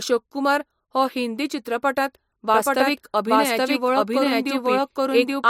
अशोक कुमार हो हिंदी चित्रपटांत वास्तवीक अभिनयाची वळख करून दिवपी एक